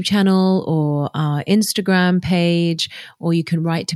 channel or our Instagram page, or you can write to